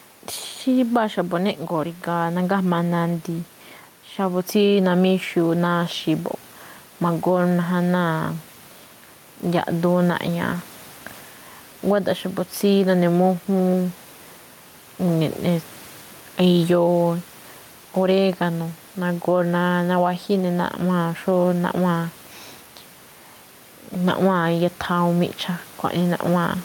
Xí mbáa xa̱bo̱ neꞌngo̱o̱ ri̱ga̱a̱, ningájmaa nandi, xa̱bo̱ tsí namíxuu naxi mbo̱ꞌ magoo najanáa̱, yaꞌduun naꞌña̱a̱. Guáda̱ꞌ xa̱bo̱ tsí nune̱ mújúún eyoo oréga̱no̱, nagoo nawaꞌjíín ne̱, naꞌwa̱a̱n xó, xó naꞌwa̱a̱n, naꞌwa̱a̱n, iya thawuun miꞌcha̱, xkuaꞌnii naꞌwaan.